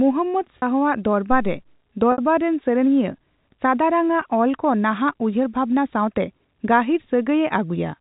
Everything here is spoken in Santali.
ᱢᱩᱦᱚᱢᱢᱚᱫᱽ ᱥᱟᱦᱚ ᱟᱜ ᱫᱚᱨᱵᱟᱨ ᱨᱮ ᱫᱚᱨᱵᱟᱨ ᱨᱮᱱ ᱥᱮᱨᱮᱧᱤᱭᱟᱹ ᱥᱟᱫᱟᱨᱟᱝ ᱟᱜ ᱚᱞ ᱠᱚ ᱱᱟᱦᱟᱜ ᱩᱭᱦᱟᱹᱨ ᱵᱷᱟᱵᱽᱱᱟ ᱥᱟᱣᱛᱮ ᱜᱟᱹᱦᱤᱨ ᱥᱟᱹᱜᱟᱹᱭᱮ ᱟᱹᱜᱩᱭᱟ ᱾